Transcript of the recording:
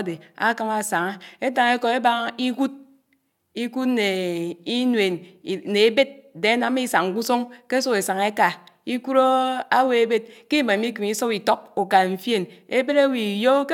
ádè ákámá ásàñá, Étañ ikò ébañá ikud né inùèn, nè ebed, náná énám isàñ kúsúñ, ékésùk èsaña ékà, ikúd áwó ébéd áwó iyó ké